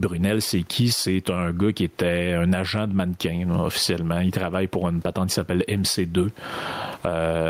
Brunel, c'est qui? C'est un gars qui était un agent de mannequin, officiellement. Il travaille pour une patente qui s'appelle MC2. Euh,